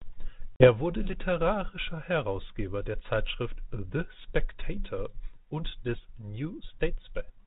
Er wurde literarischer Herausgeber der Zeitschrift "The Spectator" und des "New Statesman".